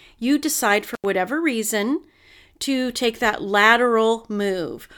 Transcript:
you decide for whatever reason to take that lateral move